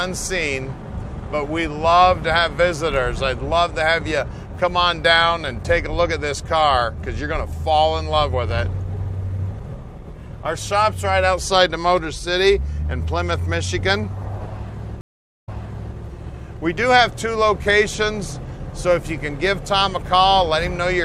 unseen, but we love to have visitors. I'd love to have you come on down and take a look at this car because you're going to fall in love with it. Our shop's right outside the Motor City in Plymouth, Michigan. We do have two locations, so if you can give Tom a call, let him know you're